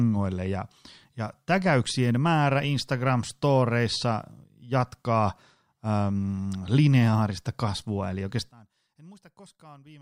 langoille. Ja, ja täkäyksien määrä Instagram-storeissa jatkaa äm, lineaarista kasvua. Eli oikeastaan en muista koskaan